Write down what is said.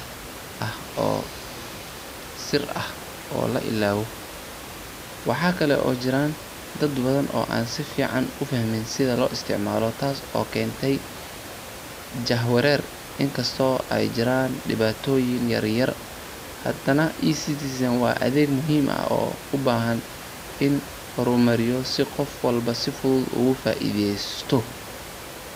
aah oo la ilawo, waxkali oo jiran dad bathan oo sifican ah u fahmin setha lo isticmaloh taso keentay jahwarer inkasto oo aa jiran diwatooyin yaryar handanah ecitizen wa adeg muhim aah oo u bahan inu hormariyih si qoof walba si futhut ugu faitheystoh.